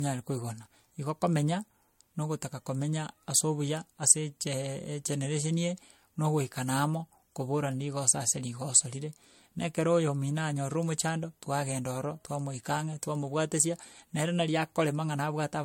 tonyare koigwana, igo okomenya na ogotaka komenya ase obuya, ase egeee egeneration eye, na ogoikana amo, koborani rigoso ase rigoso rire, nekere oyo omino anyorire omochando twagenda ororo twamoika ang'e, twamobwatesia nere nari akorema ng'a nabwate